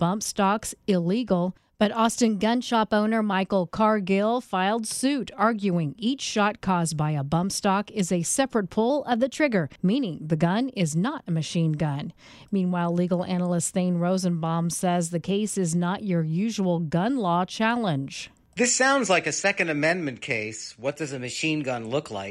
bump stocks illegal. But Austin gun shop owner Michael Cargill filed suit, arguing each shot caused by a bump stock is a separate pull of the trigger, meaning the gun is not a machine gun. Meanwhile, legal analyst Thane Rosenbaum says the case is not your usual gun law challenge. This sounds like a Second Amendment case. What does a machine gun look like?